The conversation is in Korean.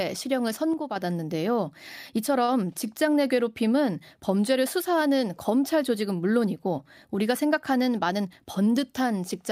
실형을 선고받았는데요. 이처럼 직장 내 괴롭힘은 범죄를 수사하는 검찰 조직은 물론이고 우리가 생각하는 많은 번듯한